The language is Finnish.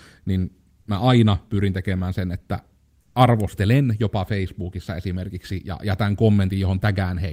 niin mä aina pyrin tekemään sen, että arvostelen jopa Facebookissa esimerkiksi ja jätän kommentin, johon tägään